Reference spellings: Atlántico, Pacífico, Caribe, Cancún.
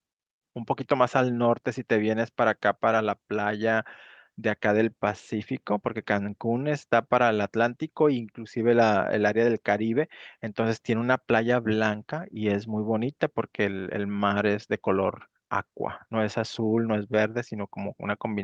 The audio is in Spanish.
un poquito más al norte si te vienes para acá, para la playa de acá del Pacífico, porque Cancún está para el Atlántico e inclusive la- el área del Caribe. Entonces tiene una playa blanca y es muy bonita porque el, el mar es de color aqua, no es azul, no es verde, sino como una